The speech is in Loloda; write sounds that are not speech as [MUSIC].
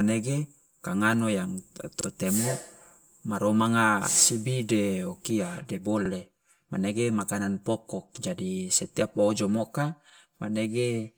manege kangano yang to- to temo [NOISE] ma romanga [NOISE] sibi de o kia de bole manege makanan poko jadi setiap wo ojomoka manege